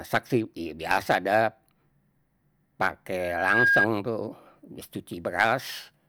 Masak sih, ya biasa dah pake langseng tuh, habis cuci beras,